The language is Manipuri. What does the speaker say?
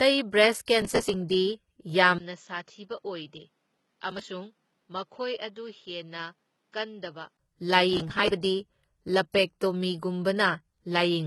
ꯑꯇꯩ ꯕ꯭ꯔꯦꯁ ꯀꯦꯟꯁꯔꯁꯤꯡꯗꯤ ꯌꯥꯝꯅ ꯁꯥꯊꯤꯕ ꯑꯣꯏꯗꯦ ꯑꯃꯁꯨꯡ ꯃꯈꯣꯢ ꯑꯗꯨ ꯍꯦꯟꯅ ꯀꯟꯗꯕ ꯂꯥꯢꯌꯦꯡ ꯍꯥꯢꯕꯗꯤ ꯂꯝꯄꯦꯛꯇꯣꯃꯤ ꯒꯨꯝꯕꯅ ꯂꯥꯢꯌꯦꯡꯕ